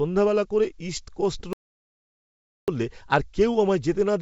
সন্ধ্যাবেলা করে east coast করলে আর কেউ আমায় যেতে না